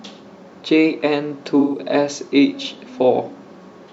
J N two S H four